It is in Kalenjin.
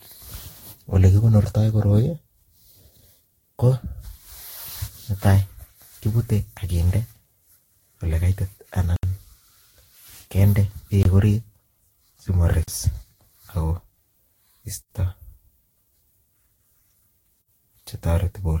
Olekikonoorto koroi ko netai ko kibute ak kinde ole kaititit anan kinde beek orit simores, oko iisto chetoretii